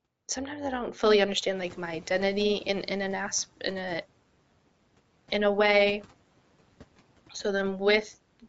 sometimes i don't fully understand like my identity in in an asp in a in a way so then with